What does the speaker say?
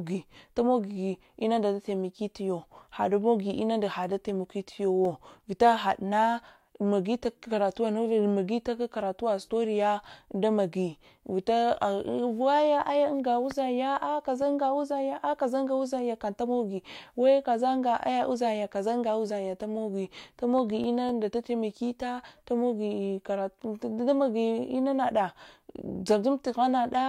mogi inunda naddataimataitawo un future waduwo vita hadna mayilt’ takaratuwa novel magita t’ karatuwa story jah damage vita um vaya anga uzanya ali kaza unga uzanya ah kaza unga uzanya unga uzanya kamtamogi wai kaza unga aya uzang yatamogi tamogi inunda datamakita tamogi karatu inanada dzadzumtu ghanghaɗe.